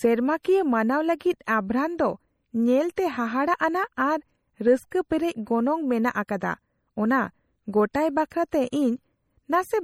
ᱥᱮᱨᱢᱟ ᱠᱤᱭᱟᱹ ᱢᱟᱱᱟᱣ ᱞᱟᱹᱜᱤᱫ ᱟᱵᱷᱨᱟᱱ ᱫᱚ ᱧᱮᱞᱛᱮ ᱦᱟᱦᱟᱲᱟᱜ ᱟᱱᱟᱜ ᱟᱨ ᱨᱟᱹᱥᱠᱟᱹ ᱯᱮᱨᱮᱡ ᱜᱚᱱᱚᱝ ᱢᱮᱱᱟᱜ ᱟᱠᱟᱫᱟ ᱚᱱᱟ ᱜᱚᱴᱟᱭ ᱵᱟᱠᱷᱨᱟᱛᱮ ᱤᱧ ᱱᱟᱥᱮ